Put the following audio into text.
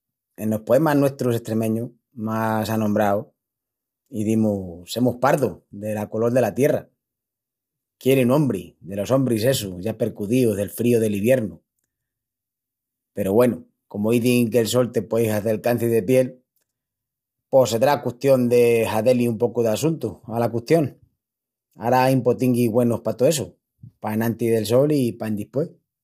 Enos poemas nuestrus estremeñus más anombraus izimus: semus pardus, dela colol dela tierra. Quieri un ombri, delos ombris essus, ya percudíus del fríu del iviernu. Peru, güenu, comu izin que'l sol te puei hazel canci de piel pos sedrá custión de hazé-li un pocu d'assuntu ala custión. Ara ain potinguis güenus pa tó essu, pa enantis del sol i pa endispués.